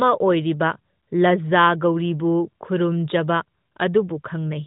ꯑꯣꯏꯔꯤꯕ, ꯂꯖꯖꯥ ꯒꯧꯔꯤꯕꯨ ꯈꯨꯔꯨꯝꯖꯕ ꯑꯗꯨꯕꯨ ꯈꯪꯅꯩ꯫